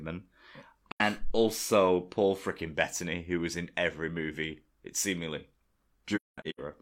Kidman, and also Paul freaking Bettany, who was in every movie it seemingly during that era.